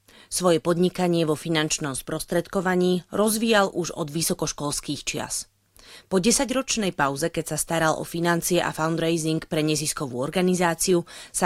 Svoje podnikanie vo finančnom sprostredkovaní rozvíjal už od vysokoškolských čias. Po desaťročnej pauze, keď sa staral o financie a fundraising pre neziskovú organizáciu, sa